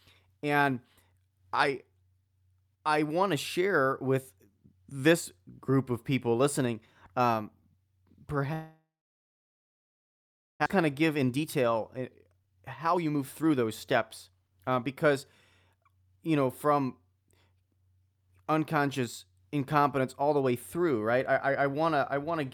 and I, I want to share with this group of people listening, um, perhaps kind of give in detail uh, how you move through those steps. Uh, because, you know, from unconscious incompetence all the way through, right? I, wanna I wanna